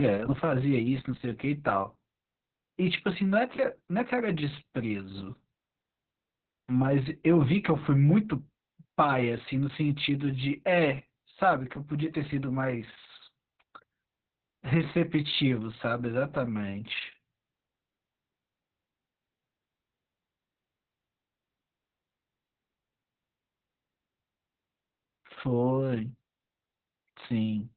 eu não fazia isso, não sei o que e tal. E tipo assim, não é que, não é que era desprezo, mas eu vi que eu fui muito pai, assim, no sentido de, é, sabe, que eu podia ter sido mais receptivo, sabe? Exatamente. Foi, sim.